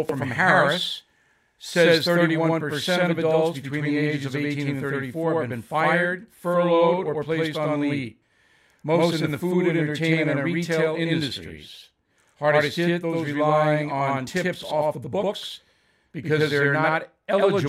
from Harris says 31% of adults between the ages of 18 and 34 have been fired, furloughed, or placed on leave, most in the food, entertainment, and retail industries. Hardest hit those relying on tips off the books because they're not eligible